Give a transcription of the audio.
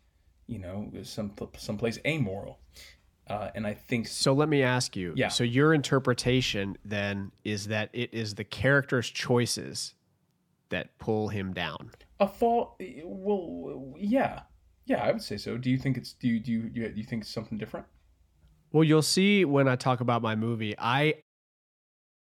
you know, some someplace amoral. Uh, and I think so. Let me ask you. Yeah. So your interpretation then is that it is the character's choices that pull him down a fall. Well, yeah, yeah, I would say so. Do you think it's do you do you do you think it's something different? Well, you'll see when I talk about my movie. I I see a fall from